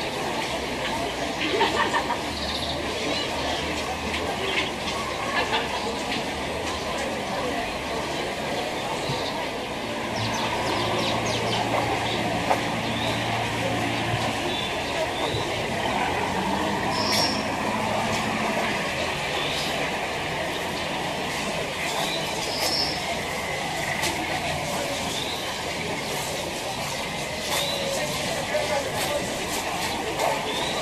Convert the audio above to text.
Ha ha ha!